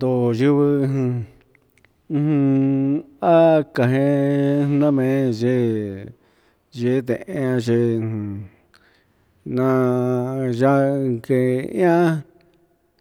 ndo yuu jun, ujun akajen namen yee, ye'e nden yen na ya ke ian